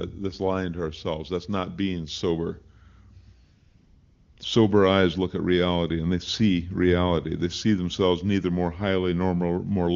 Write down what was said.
that, that's lying to ourselves. That's not being sober. Sober eyes look at reality and they see reality. They see themselves neither more highly nor more, more